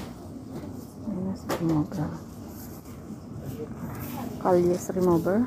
remover kalyas remover